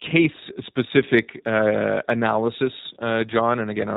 case specific uh, analysis, uh, John. And again, our